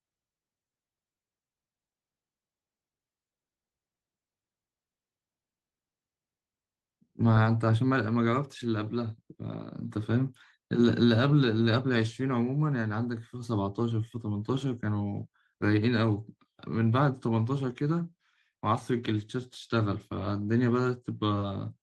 ما أنت عشان ما ما جربتش اللي قبلها آه، أنت فاهم اللي اللي قبل اللي قبل 20 عموما يعني عندك فيفا 17 فيفا 18 كانوا رايقين أوي من بعد 18 كده وعصر الجليتشات تشتغل فالدنيا بدأت تبقى